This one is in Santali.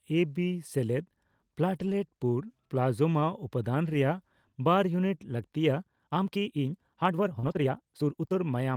ᱮ ᱵᱤ ᱥᱮᱞᱮᱫ ᱯᱞᱟᱴᱮᱞᱮᱴ ᱯᱩᱨ ᱯᱞᱟᱥᱚᱢᱟ ᱩᱯᱟᱹᱫᱟᱹᱱ ᱨᱮᱭᱟᱜ ᱵᱟᱨ ᱤᱭᱩᱱᱤᱴ ᱞᱟᱹᱜᱛᱤᱭᱟ, ᱟᱢ ᱠᱤ ᱤᱧ ᱦᱟᱨᱰᱣᱭᱟᱨ ᱦᱚᱱᱚᱛ ᱨᱮᱭᱟᱜ ᱥᱩᱨ ᱩᱛᱟᱹᱨ ᱢᱟᱸᱭᱟᱸᱢ